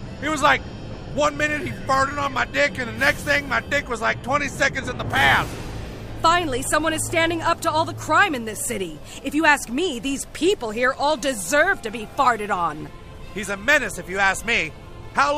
It was like one minute he farted on my dick, and the next thing my dick was like 20 seconds in the past. Finally, someone is standing up to all the crime in this city. If you ask me, these people here all deserve to be farted on. He's a menace, if you ask me. How